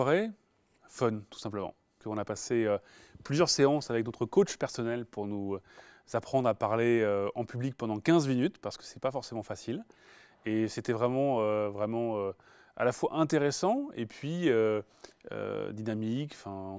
soirée Fun, tout simplement. On a passé euh, plusieurs séances avec notre coach personnel pour nous euh, apprendre à parler euh, en public pendant 15 minutes, parce que ce n'est pas forcément facile. Et c'était vraiment, vraiment à la fois intéressant et puis dynamique,